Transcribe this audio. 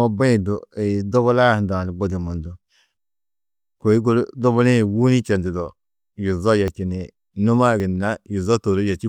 bui-ĩ du dubulaa hundã ni budi mundu. Kôi guru dubuli-ĩ wûni čendudo yuzo yerčini. Numo a gunna yuzo to ôro yerči